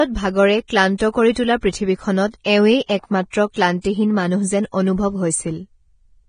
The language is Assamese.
ভাগৰে ক্লান্ত কৰি তোলা পৃথিৱীখনত এওৱেই একমাত্ৰ ক্লান্তিহীন মানুহ যেন অনুভৱ হৈছিল